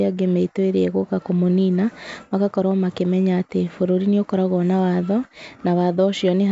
angĩ mĩitũ ĩrĩa ĩgũka kũmũnini. Magakorwo makĩmenya atĩ, bũrũri nĩ ũkoragwo na watho, na watho ũcio nĩ